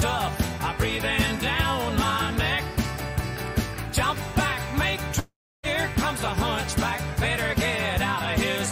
stuff, a breathing down my neck. Jump back, make here comes the hunchback. Better get out of his